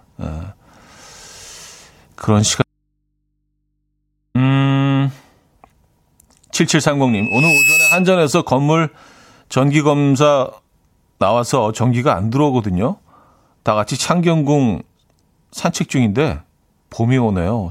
에. 그런 시간들도 음, 7730님, 오늘 오전에 한전에서 건물 전기검사 나와서 전기가 안 들어오거든요. 다 같이 창경궁 산책 중인데 봄이 오네요.